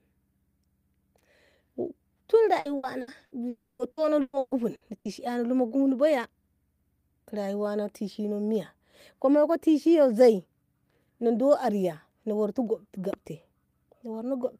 tunda lawana watana wato duffun rayuwano tishene miya ko maiko tishiye zoi ko moiko a riya na warko guffto